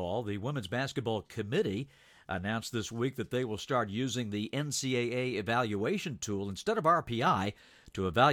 the Women's Basketball Committee announced this week that they will start using the NCAA evaluation tool instead of RPI to